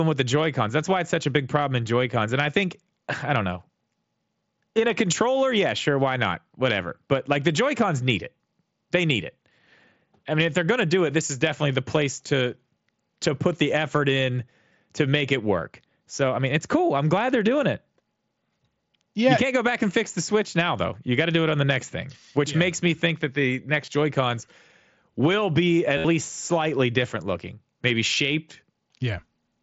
with the Joy Cons. That's why it's such a big problem in Joy Cons. And I think, I don't know, in a controller, yeah, sure, why not? Whatever. But like the Joy Cons need it. They need it. I mean, if they're going to do it, this is definitely the place to to put the effort in to make it work. So, I mean, it's cool. I'm glad they're doing it. Yeah. You can't go back and fix the Switch now, though. You got to do it on the next thing, which yeah. makes me think that the next Joy Cons will be at least slightly different looking, maybe shaped. Yeah.